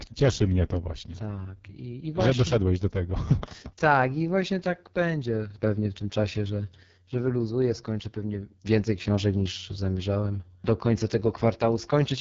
cieszy mnie to właśnie. Tak, i, i właśnie. Że doszedłeś do tego. Tak, i właśnie tak będzie pewnie w tym czasie, że że wyluzuję, skończę pewnie więcej książek niż zamierzałem do końca tego kwartału skończyć.